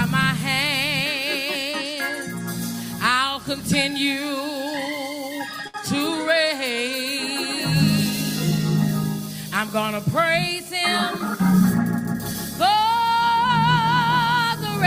gonna praise